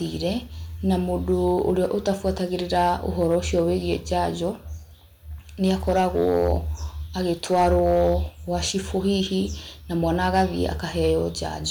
na mũndũ ũrĩa ũtabuatagĩrĩra ũhoro ũcio wĩgiĩ njanjo nĩ akoragwo agĩtwarwo gwa cibũ hihi na mwana agathiĩ akaheo njanjo.